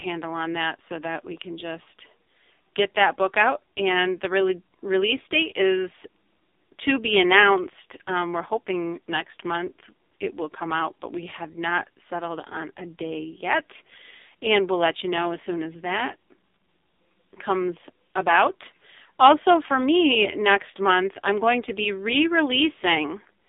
handle on that so that we can just get that book out. And the re- release date is to be announced. Um, we're hoping next month it will come out, but we have not settled on a day yet and we'll let you know as soon as that comes about. Also, for me, next month, I'm going to be re releasing